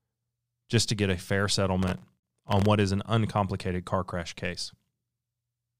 just to get a fair settlement on what is an uncomplicated car crash case.